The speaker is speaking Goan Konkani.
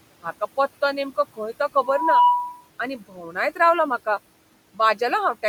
हाका पत्तो नेमको खंय तो खबर ना, आनी भोंवडायत रावलो म्हाका. वाजेलो हांव